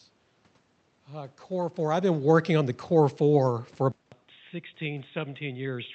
uh, Core 4. I've been working on the Core 4 for about 16, 17 years, trying to